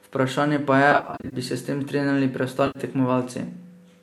Vprašanje pa je, ali bi se s tem strinjali preostali tekmovalci.